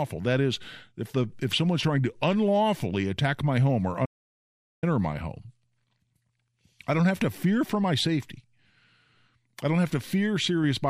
that is if the if someone's trying to unlawfully attack my home or enter my home i don't have to fear for my safety i don't have to fear serious